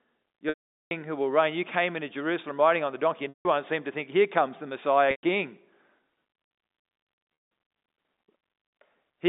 You're king who will reign. You came into Jerusalem riding on the donkey, and everyone seemed to think, here comes the Messiah king.